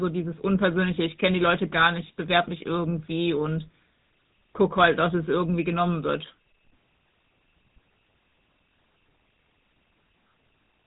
so dieses unpersönliche, ich kenne die Leute gar nicht, ich bewerbe mich irgendwie und guck halt, dass es irgendwie genommen wird.